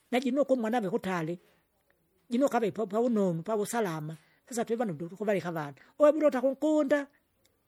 najinukwa umwanave kutale, jikukave po- pavunonu pavusalama. Kisa twevandundu tukavaleka avana, webulota kunkunda,